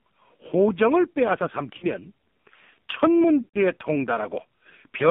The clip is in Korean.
호정을 빼앗아 삼키면 천문지리에 통달하고